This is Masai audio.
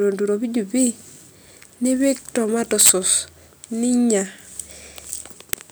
itu iropiju pii nipik tomato sauce nidotu ninya.